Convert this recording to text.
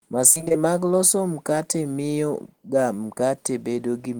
Masinde mag loso mkate mio ga mkate bedo gi